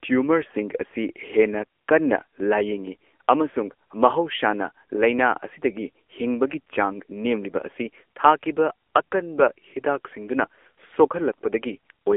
ꯇ꯭ꯌꯨꯃꯔꯁꯤꯡ ꯑꯁꯤ ꯍꯦꯟꯅ ꯀꯟꯅ ꯂꯥꯌꯦꯡꯉꯤ ꯑꯃꯁꯨꯡ ꯃꯍꯧꯁꯥꯅ ꯂꯩꯅꯥ ꯑꯁꯤꯗꯒꯤ ꯍꯤꯡꯕꯒꯤ ꯆꯥꯡ ꯅꯦꯝꯂꯤꯕ ꯑꯁꯤ ꯊꯥꯈꯤꯕ ꯑꯀꯟꯕ ꯍꯤꯗꯥꯛꯁꯤꯡꯗꯨꯅ ꯁꯣꯛꯍꯟꯂꯛꯄꯗꯒꯤ